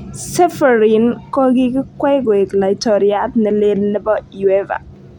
Ceferin kokikwei koek Laitoriat ne leel nebo Uefa.